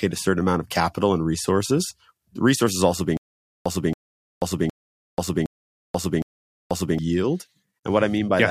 a certain amount of capital and resources. The resources also being yield and what I mean by yes.